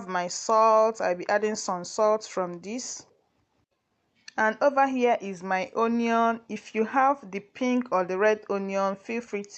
my salt i'll be adding some salt from this and over here is my onion if you have the pink or the red onion feel free to